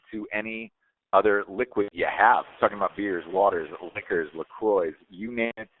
into any other liquid you have. We're talking about beers, waters, liquors, LaCroix, you name it,